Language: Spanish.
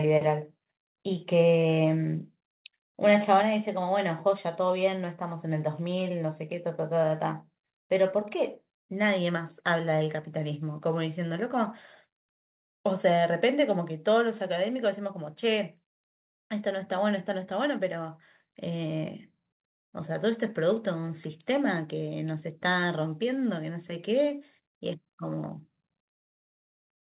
neoliberal. Y que mm, una chabona dice como, bueno, joya, todo bien, no estamos en el 2000, no sé qué, ta, ta, ta, ta, ta". Pero ¿por qué nadie más habla del capitalismo? Como diciendo, loco, o sea, de repente como que todos los académicos decimos como, che, esto no está bueno, esto no está bueno, pero... eh, o sea, todo esto es producto de un sistema que nos está rompiendo, que no sé qué, y es como,